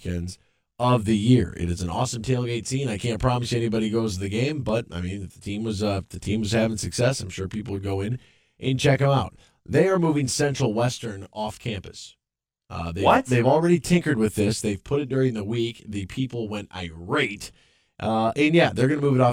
weekends of the year. It is an awesome tailgate scene. I can't promise you anybody goes to the game, but I mean, if the team was uh, if the team was having success, I'm sure people would go in and check them out. They are moving Central Western off campus. Uh, they've, what? They've already tinkered with this. They've put it during the week. The people went irate uh, and yeah, they're going to move it off